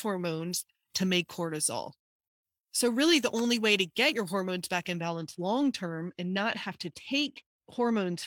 hormones to make cortisol. So, really, the only way to get your hormones back in balance long term and not have to take hormones